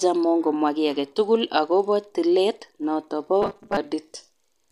Ojaamong komwa ki age tugul agobo tilet noto ba bodit